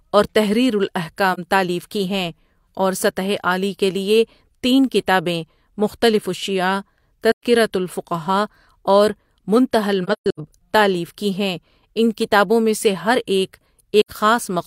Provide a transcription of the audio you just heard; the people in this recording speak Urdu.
اور تحریر الاحکام تالیف کی ہیں اور سطح عالی کے لیے تین کتابیں مختلف الشیعہ ، تذکرة الفقہا اور منتہی المطلب تالیف کی ہیں ان کتابوں میں سے ہر ایک، خاص